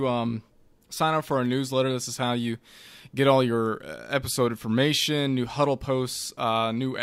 um, sign up for our newsletter, this is how you get all your uh, episode information, new huddle posts, uh, new